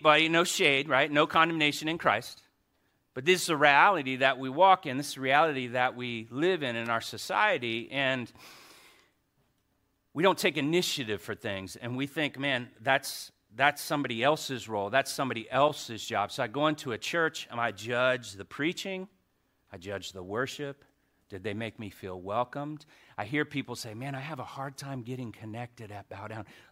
buddy, no shade, right? No condemnation in Christ. But this is a reality that we walk in, this is a reality that we live in in our society. And we don't take initiative for things. And we think, man, that's, that's somebody else's role, that's somebody else's job. So I go into a church and I judge the preaching, I judge the worship, did they make me feel welcomed? I hear people say, Man, I have a hard time getting connected at Bow Down.